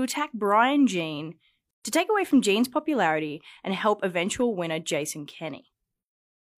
attack Brian Jean, to take away from Jean's popularity and help eventual winner Jason Kenney.